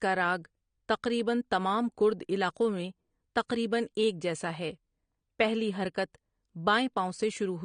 کا راگ تقریبا تمام کرد علاقوں میں تقریبا ایک جیسا ہے پہلی حرکت بائیں پاؤں سے شروع